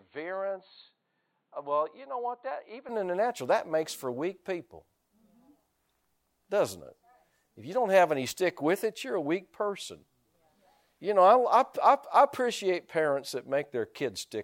perseverance. Uh, well, you know what? That even in the natural, that makes for weak people, doesn't it? If you don't have any stick with it, you're a weak person. You know, I, I, I appreciate parents that make their kids stick